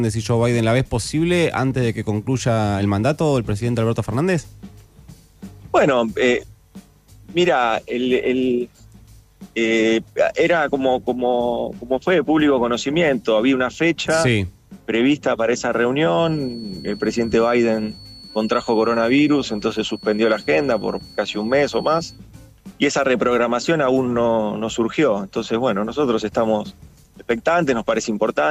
y Joe Biden? ¿La vez posible antes de que concluya el mandato del presidente Alberto Fernández? Bueno, eh, mira, el, eh, era como, como, como fue de público conocimiento, había una fecha. Sí prevista para esa reunión. El presidente Biden contrajo coronavirus, entonces suspendió la agenda por casi un mes o más. Y esa reprogramación aún no, no surgió. Entonces, bueno, nosotros estamos expectantes, nos parece importante.